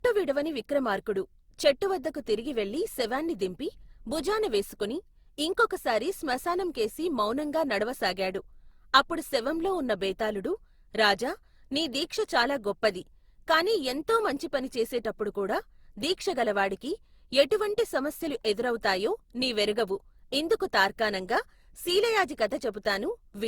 విడవని విక్రమార్కుడు, చెట్టువద్దకు తిరిగి వెళ్లి శవాన్ని దింపి, భుజాన వేసుకొని, ఇంకొకసారి శ్మశానంకేసి మౌనంగా నడవసాగాడు, అప్పుడు శవంలో ఉన్న బేతాళుడు, రాజా, నీ దీక్ష చాలా గొప్పది, కాని ఎంతో మంచిపని చేసేటప్పుడుకూడా, దీక్ష గలవాడికి, ఎటువంటి సమస్యలు ఎదురవుతాయో, నీవెరగవు ఇందుకు తార్కాణంగా, శీలయాజి కథ చెబుతాను,